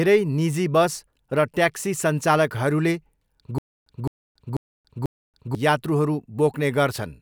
धेरै निजी बस र ट्याक्सी सञ्चालकहरूले यात्रुहरू बोक्ने गर्छन्।